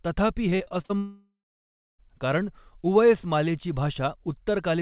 तथापि हे असंभवनीय कारण उवएसमालेची भाषा उत्तरकालीन